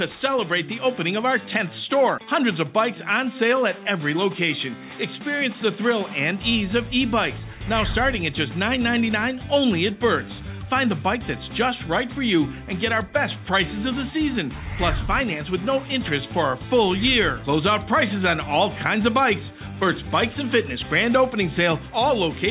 celebrate the opening of our 10th store. Hundreds of bikes on sale at every location. Experience the thrill and ease of e-bikes, now starting at just $9.99 only at Bert's. Find the bike that's just right for you and get our best prices of the season, plus finance with no interest for a full year. Close out prices on all kinds of bikes. Bert's Bikes and Fitness grand opening sale, all locations